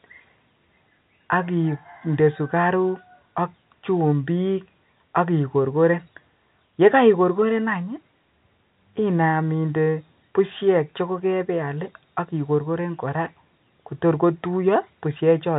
ak indee sukaruk ak chumbik ak ikorkoren, yekoi korkoren any inaam inde bushek chekokebeal ak ikorkoren koraa Kotor kotuyo bushechoton